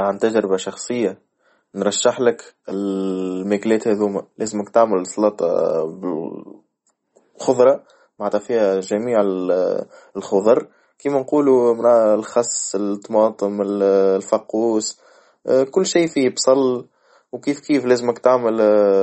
عن تجربة شخصية نرشح لك الماكلات هاذوما لازمك تعمل السلاطة بالخظرة معنتها فيها جميع الخظر، كيما نقولو الخس الطماطم الفقوس كل شي فيه بصل وكيف كيف لازمك تعمل